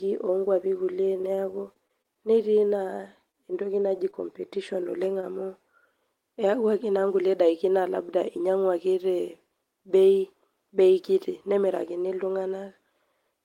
onkulie kwwapi netii naa entoki naji competition oleng amuu eyawuaki naa kulie daiki naa labda einyiang'uaki naa te bei kiiti nemirkini iltung'anak